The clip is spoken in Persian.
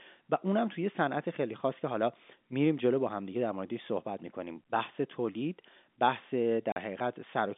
و اونم توی صنعت خیلی خاص که حالا میریم جلو با همدیگه در موردش صحبت میکنیم بحث تولید بحث در حقیقت سر و